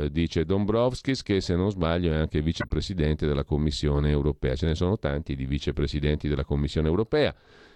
dice Dombrovskis che se non sbaglio è anche vicepresidente della Commissione europea, ce ne sono tanti di vicepresidenti della Commissione europea